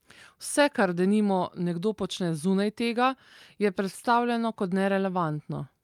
Vse, kar denimo nekdo počne zunaj tega, je predstavljeno kot nerelevantno.